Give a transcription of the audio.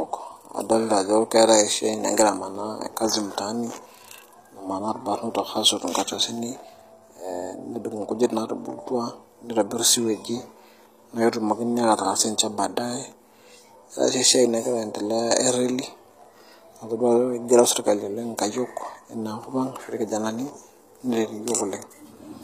adolita ajo ketii oshi enamanaa e kazi mtaani namaana ilbarnot aadung nkujik naatubulutua neitobirr siweji netumoki aas easia enche badaye, keetae sii esia nagira aendelea ereli atodua ajo eigero sirkali oleng nkayiok ena kop ang ore ilkijanani netii ne.